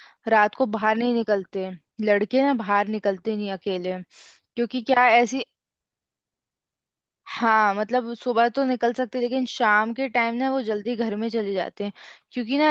रात को बाहर नहीं निकलते लड़के ना बाहर निकलते नहीं अकेले क्योंकि क्या है, ऐसी हाँ मतलब सुबह तो निकल सकते लेकिन शाम के टाइम ना वो जल्दी घर में चले जाते हैं क्योंकि ना